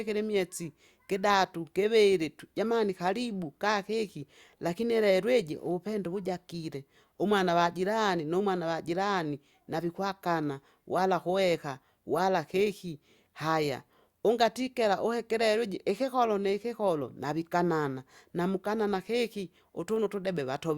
imwetsi kidatu kiviri tu, jamani karibu kakeki lakini lelo ijo uvupendo vujakile, umwana vajirani numwana vajirani, navikwakana, wala kuweka wala keki haya. Ungatikera uheke lelo iji, ikikolo nikikolo, navikanana, namkanana keki utunu utudebe